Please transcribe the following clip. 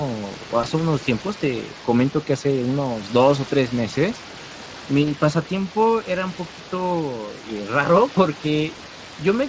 hace unos tiempos, te comento que hace unos dos o tres meses, mi pasatiempo era un poquito eh, raro porque yo me